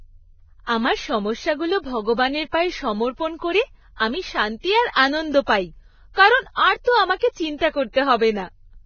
আমার সমস্যাগুলো ভগবানের পায়ে সমর্পণ করে আমি শান্তি আর আনন্দ পাই, কারণ আর তো আমাকে চিন্তা করতে হবে না।